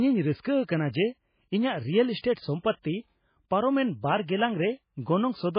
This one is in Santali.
ᱤᱧᱤᱧ ᱨᱟᱹᱥᱠᱟᱹ ᱟᱠᱟᱱᱟ ᱡᱮ, ᱤᱧᱟᱹᱜ ᱨᱤᱭᱮᱞ ᱮᱥᱴᱮᱴ ᱥᱚᱢᱯᱚᱛᱛᱤ ᱯᱟᱨᱚᱢᱮᱱ ᱒ ᱜᱮᱞᱟᱝᱨᱮ ᱜᱚᱱᱚᱝ ᱥᱚᱫᱚᱨ